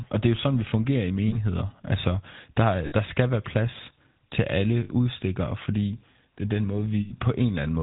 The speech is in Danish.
og det er jo sådan, vi fungerer i menigheder. Altså, der, der skal være plads til alle udstikker, fordi det er den måde, vi på en eller anden